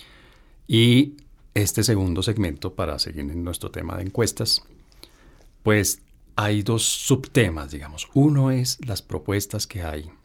Y este segundo segmento, para seguir en nuestro tema de encuestas, pues hay dos subtemas, digamos. Uno es las propuestas que hay,